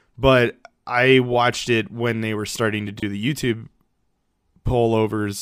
but I watched it when they were starting to do the YouTube pullovers,